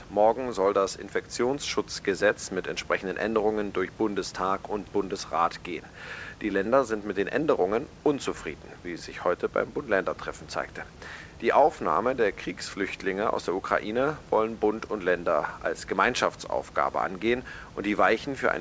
Morgen soll das Infektionsschutzgesetz mit entsprechenden Änderungen durch Bundestag und Bundesrat gehen. Die Länder sind mit den Änderungen unzufrieden, wie sich heute beim Bund-Länder-Treffen zeigte. Die Aufnahme der Kriegsflüchtlinge aus der Ukraine wollen Bund und Länder als Gemeinschaftsaufgabe angehen und die Weichen für eine